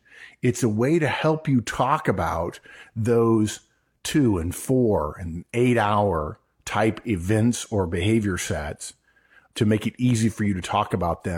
It's a way to help you talk about those two and four and eight hour type events or behavior sets to make it easy for you to talk about